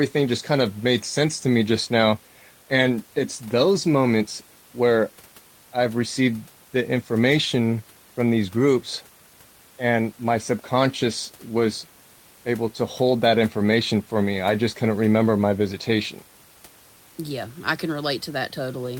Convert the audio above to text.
everything just kind of made sense to me just now and it's those moments where i've received the information from these groups and my subconscious was able to hold that information for me i just couldn't remember my visitation yeah, I can relate to that totally.